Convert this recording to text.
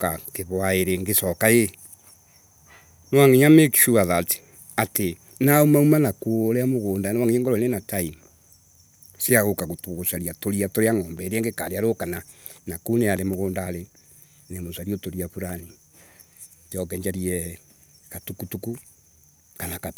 kivwai nwa nginya make sure that nauma na kuo mugundari nwa nginya ngorwe na time cia kuratia ria ruriangombe ikaria na kou niari mugundari nimusaree fulio fulani njoke njaria tuk tuk kaaa